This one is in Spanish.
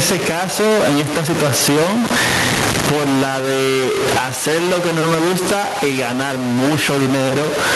ese caso, en esta situación, por la de hacer lo que no me gusta y ganar mucho dinero.